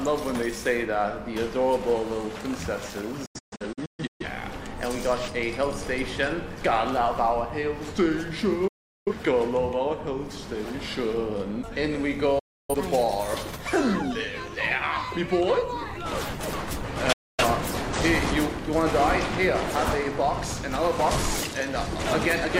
love when they say that. The adorable little princesses. Oh yeah. And we got a health station. Gotta love our health station. Gotta love our health station. And we go the bar. Hello there. Me boy. Here, you, you wanna die? Here, have a box, another box, and uh, again,